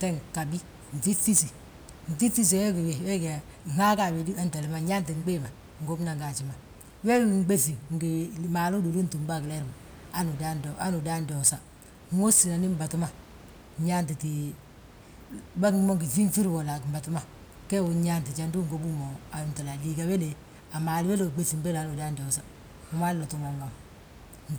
ghabi, nfifisi, nfifisi we gí wi, wee gí yaa nhaaga a wédi, wéntele nyaanti gbii ma ngóbnan gaaji ma. Wee wi nɓéŧi ngi maalu uduulu ntúm be a gileer ma, hanu udan doosa. Wústinan mbatu ma, nyaantiti, bângi gí mo ngi fifir wolla a batu ma, njandi ugóbi wi mo a maalu, aliiga a maalu wéle uɓéŧi béle, hanu udaan doosa, wima loti mo,